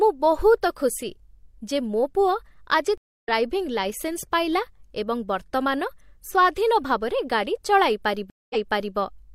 ମୁଁ ବହୁତ ଖୁସି ଯେ ମୋ ପୁଅ ଆଜି ଡ୍ରାଇଭିଂ ଲାଇସେନ୍ସ ପାଇଲା ଏବଂ ବର୍ତ୍ତମାନ ସ୍ୱାଧୀନ ଭାବରେ ଗାଡ଼ି ଚଳାଇପାରିବ।